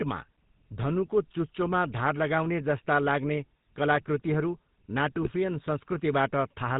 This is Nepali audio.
धनुको चुच्चोमा धार लगाउने जस्ता लाग्ने कलाकृतिहरू नाटुफियन संस्कृतिबाट थाहा